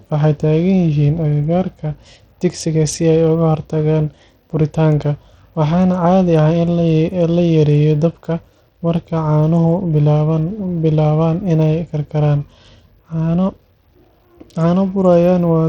yihiin agagaarka digsigii si ay uga hortagaan buritaanka, waxaana caadi ah in la yareeyo dabka marka caanuhu bilaabaan inay karkaraan. Caano burayiin